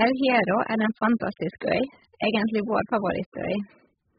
El Hierro er en fantastisk øy (egentlig vår favorittøy!).